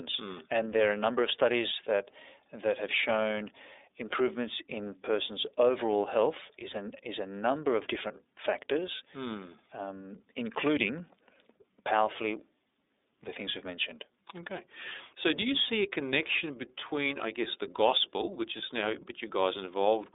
mm. and there are a number of studies that that have shown improvements in person's overall health is an is a number of different factors, mm. um, including powerfully the things we've mentioned. Okay. So do you see a connection between, I guess, the gospel, which is now what you guys are involved